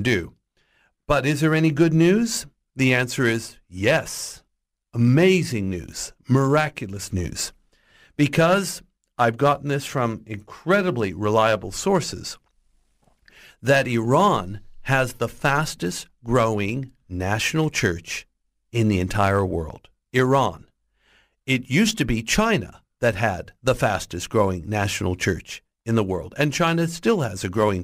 do. But is there any good news? The answer is yes. Amazing news, miraculous news. Because I've gotten this from incredibly reliable sources that Iran has the fastest growing national church in the entire world. Iran. It used to be China that had the fastest growing national church in the world, and China still has a growing